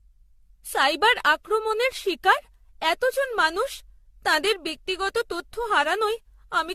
cyber আক্রমণের শিকার এতজন মানুষ তাঁদের ব্যক্তিগত তথ্য হারানোয় আমি